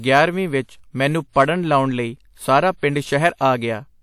ਗਿਆਰਵੀਂ ਵਿੱਚ ਮੈਨੂੰ ਪੜਨ ਲਾਉਣ ਲਈ ਸਾਡਾ ਪਰਿਵਾਰ ਸ਼ਹਿਰ ਆ ਗਿਆ .